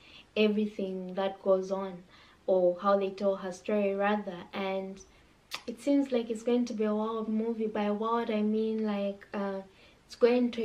everything that goes on or how they tell her story rather and it seems like it's going to be a wild movie by wild i mean like uh, it's going to